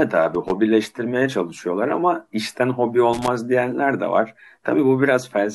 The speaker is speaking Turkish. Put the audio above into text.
abi hobileştirmeye çalışıyorlar ama işten hobi olmaz diyenler de var. Tabii bu biraz